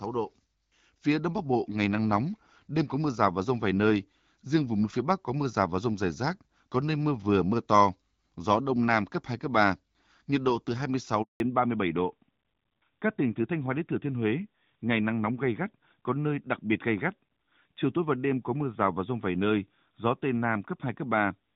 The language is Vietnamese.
độ. Phía Đông Bắc Bộ ngày nắng nóng, đêm có mưa rào và rông vài nơi, riêng vùng núi phía Bắc có mưa rào và rông rải rác, có nơi mưa vừa mưa to, gió Đông Nam cấp 2, cấp 3, nhiệt độ từ 26 đến 37 độ. Các tỉnh từ Thanh Hóa đến Thừa Thiên Huế, ngày nắng nóng gay gắt, có nơi đặc biệt gay gắt. Chiều tối và đêm có mưa rào và rông vài nơi, gió Tây Nam cấp 2, cấp 3,